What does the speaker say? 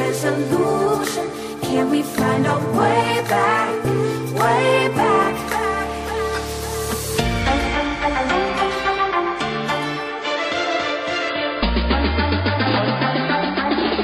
resolution Can we find our way back?